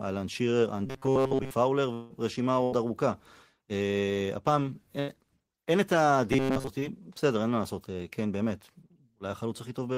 אלן שירר, אנדי קול, רובי פאולר, ורשימה עוד ארוכה. Uh, הפעם אין, אין את הדילמה הזאת, בסדר, אין מה לעשות, uh, כן, באמת. אולי החלוץ הכי טוב